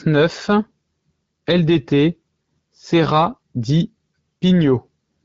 vingt-neuf ldt Serra Di Pigno